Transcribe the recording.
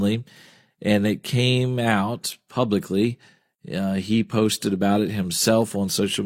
and it came out publicly. Uh, he posted about it himself on social